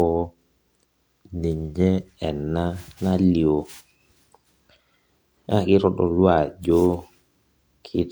ninye ena nalioo. Naa keitodolu ajo